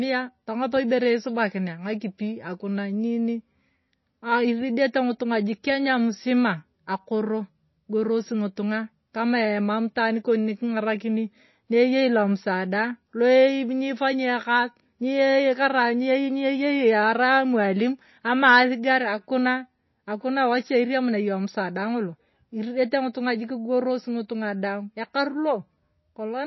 mia tong’op ibere isubakinia ng’akipi akona, nini, iridate ng’otung’a, kenya musima akoro, igorosi ng’otung’a tamaa emam itaan kon niking’arakini, nieyei lomusaada, loonyipanyi ekas nyiekarai nyieyei arai emwalimu ama asiger akuna, akuna wache iriemunia yong emusaada ng’olo, iridate ng’utang’a jik igorosi ng’itong’a daang ekaru lo kong’ol